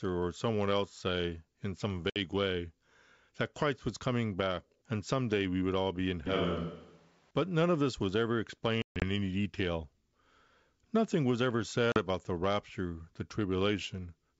or someone else say, in some vague way, that Christ was coming back and someday we would all be in heaven. But none of this was ever explained in any detail. Nothing was ever said about the rapture, the tribulation,